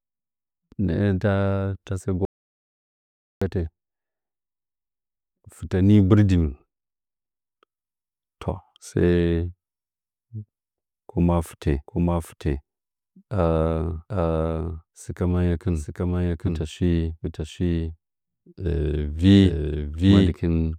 nɚɚ "ta ta" sɚ ngo gatɚ fɨtɚ ni mbirdɨ to s’ɚ kuma fɨtɚ a sɨkɚ myankɨn hɨcha shi vi madɨ kɨn